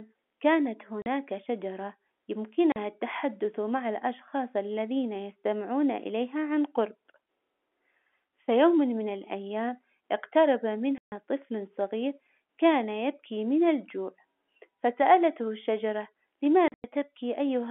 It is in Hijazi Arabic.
كانت هناك شجرة يمكنها التحدث مع الأشخاص الذين يستمعون إليها عن قرب، فيوم من الأيام إقترب منها طفل صغير كان يبكي من الجوع، فسألته الشجرة لماذا تبكي أيها